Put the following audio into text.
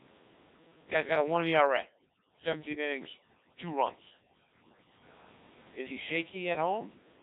Guy's got a one ERA, 17 innings, two runs. Uh, is he shaky at home?